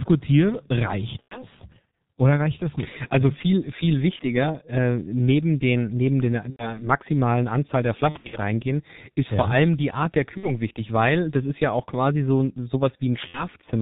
diskutieren, reicht das? Oder reicht das nicht? Also viel, viel wichtiger, äh, neben, den, neben den, maximalen Anzahl der Flaschen, die reingehen, ist ja. vor allem die Art der Kühlung wichtig, weil das ist ja auch quasi so sowas wie ein Schlafzimmer